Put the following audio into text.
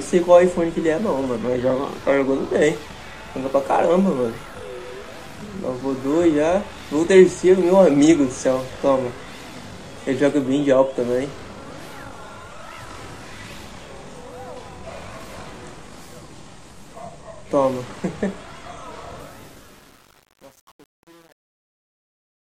sei qual iPhone que ele é não, mano. Mas joga, tá jogando bem. Joga pra caramba, mano. Eu vou dois já. Vou terceiro, meu amigo do céu. Toma. Ele joga bem de alto também. Toma. Nossa, ficou com 5 de HP, mano.